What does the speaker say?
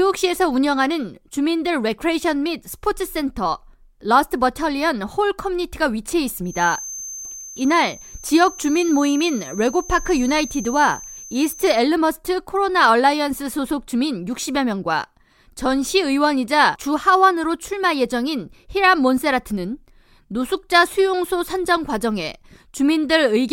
뉴욕시에서 운영하는 주민들 레크레이션 및 스포츠 센터 러스트 버털리언 홀 커뮤니티가 위치해 있습니다. 이날 지역 주민 모임인 레고파크 유나이티드와 이스트 엘르머스트 코로나 얼라이언스 소속 주민 60여 명과 전 시의원이자 주 하원으로 출마 예정인 히람 몬세라트는 노숙자 수용소 선정 과정에 주민들 의견